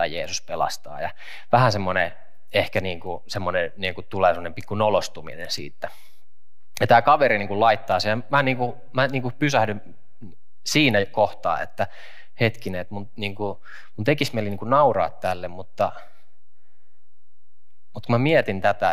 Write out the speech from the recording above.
jotain Jeesus pelastaa. Ja vähän semmoinen ehkä niin kuin, semmoinen, niin kuin tulee semmoinen pikku nolostuminen siitä. Ja tämä kaveri niin kuin laittaa sen. Mä, niin kuin, mä niin kuin pysähdyn siinä kohtaa, että hetkinen, että mun, niin kuin, mun tekisi mieli niin kuin nauraa tälle, mutta, mutta kun mä mietin tätä,